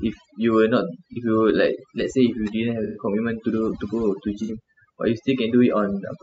if you were not if you were like let's say if you didn't have commitment to do to go to gym but you still can do it on